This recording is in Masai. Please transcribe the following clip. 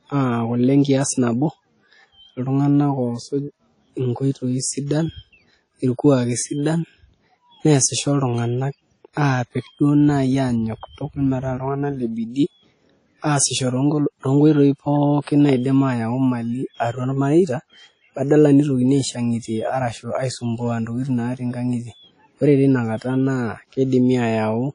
aaku ile nkiaas nabo, iltung'anak oosuj enkoitoi sidan irkuaki sidan neesisho iltung'anak aapik duo naai aanyok tukul metaa iltung'anak le bidii aasisho toonkoitoi pookin naidim aayau imali atua irmareita badala nitokini aishang'itie arashu aisumbua ntokitin naatii nkang'itie, ore tina kata naa kidimi aayau